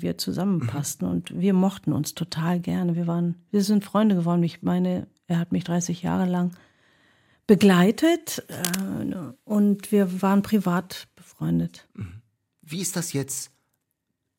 wir zusammenpassten. Mhm. Und wir mochten uns total gerne. Wir waren, wir sind Freunde geworden. Ich meine, er hat mich 30 Jahre lang begleitet äh, und wir waren privat befreundet. Mhm. Wie ist das jetzt